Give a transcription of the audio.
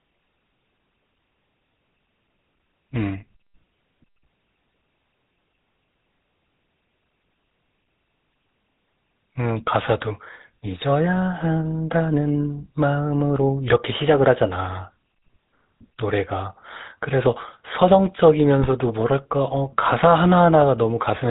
음, 음, 가사도 잊어야 한다는 마음으로 이렇게 시작을 하잖아. 노래가. 그래서 서정적이면서도 뭐랄까, 어, 가사 하나하나가 너무 가슴에